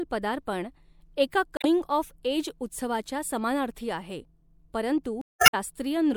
पदार्पण एका coming of age उत्सवाच्या समानार्थी आहे, परंतु शास्त्रीय